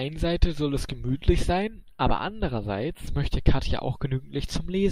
einen Seite soll es gemütlich sein, aber andererseits möchte Katja auch genügend Licht zum Lesen